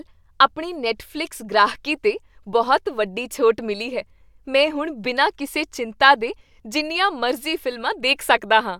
ਆਪਣੀ ਨੈੱਟਫ਼ਲਿਕਸ ਗ੍ਰਾਹਕੀ 'ਤੇ ਬਹੁਤ ਵੱਡੀ ਛੋਟ ਮਿਲੀ ਹੈ। ਮੈਂ ਹੁਣ ਬਿਨਾਂ ਕਿਸੇ ਚਿੰਤਾ ਦੇ ਜਿੰਨੀਆਂ ਮਰਜ਼ੀ ਫ਼ਿਲਮਾਂ ਦੇਖ ਸਕਦਾ ਹਾਂ।